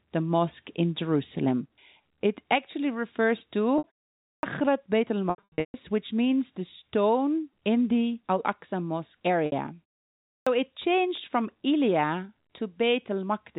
the mosque in Jerusalem. It actually refers to Sakhrat Beit al Maqdis, which means the stone in the Al Aqsa Mosque area. So it changed from Ilia to Beit al Maqdis